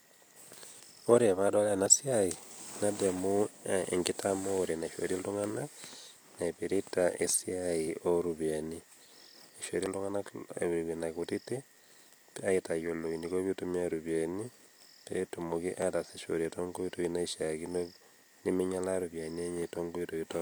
ore pee adol ena siai, nadamu enkitamoore naishori iltungana. naipirta esiai ooropiyiani. ishori iltunganak nena kutiti, aitayiolo eniko pee eitumia iropiyiani, pee etumoki aatasishore too nkoitoi naaishaakino. nemeing'ialaa iropiyiani enye too nkoitoi